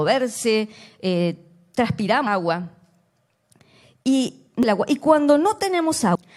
moverse, eh, transpiramos agua y el agua. Y cuando no tenemos agua,